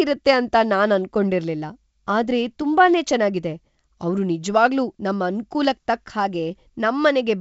ಅಂತ ನಾನ್‌ ಅನ್ಕೊಂಡಿರ್ಲಿಲ್ಲ, ಆದ್ರೆ ತುಂಬಾನೇ ಚೆನಾಗಿದೆ! ಅವ್ರು ನಿಜ್ವಾಗ್ಲೂ ‌ನಮ್ ಅನುಕೂಲಕ್‌ ತಕ್ಕ್‌ ಹಾಗೆ ನಮ್ಮನೆಗೇ